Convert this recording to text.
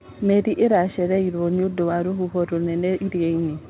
Meri iracereirwo nĩũndũ wa rũhuho rũnene irianĩ.